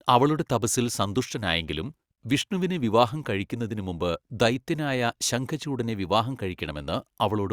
അവളുടെ തപസ്സിൽ സന്തുഷ്ടനായെങ്കിലും വിഷ്ണുവിനെ വിവാഹം കഴിക്കുന്നതിന് മുമ്പ് ദൈത്യനായ ശംഖചൂഡനെ വിവാഹം കഴിക്കണമെന്ന് അവളോട്